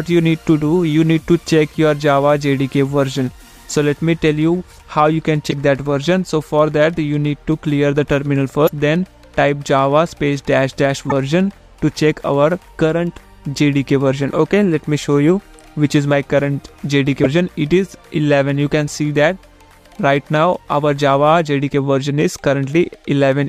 what you need to do you need to check your java jdk version so let me tell you how you can check that version so for that you need to clear the terminal first then type java space dash dash version to check our current jdk version okay let me show you which is my current jdk version it is 11 you can see that right now our java jdk version is currently 11